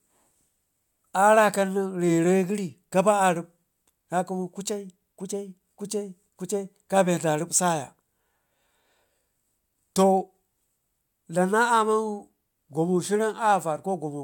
a rakannen rere gəri a rib ka kəmu kucai kucai kucai kabe da rib saya to dlam na amman gumushirin ayawo vad ko gumu